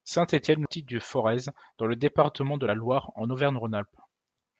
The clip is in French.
Saint-Étienne-le-Molard partie du Forez dans le département de la Loire en Auvergne-Rhône-Alpes.